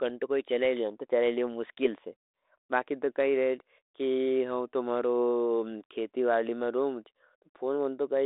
गंट कोई चले लियों। तो चले लियों मुश्किल से। बाखी तो कही रहे, के हम तो मारो खेती वाली में रोम जी, फोन में तो कही